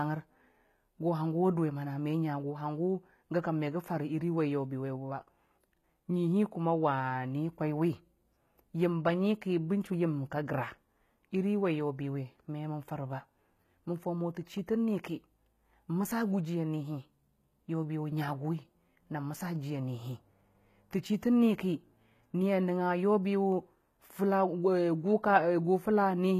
langər go hangu a dʊwe go hangu a duwe go megə fare dan yobi ba ngui kʊma wani kwewi yəm bangi ki bən chʊ yəm ka gra iri wai yobi we memən fare bai mən fan mo tə chi tən ni ki noəsamən ji a Nihi a yobi ngagʊwi nan məsa ji a nihi tə chi tən niki ni a nəngnga yobi a fʊla aa nihi